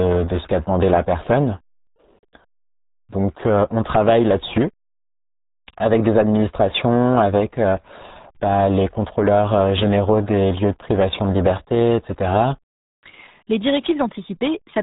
de ce qu'a demandé la personne. Donc euh, on travaille là-dessus avec des administrations, avec euh, bah, les contrôleurs euh, généraux des lieux de privation de liberté, etc. Les directives anticipées, ça